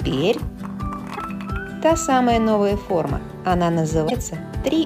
теперь та самая новая форма. Она называется «Три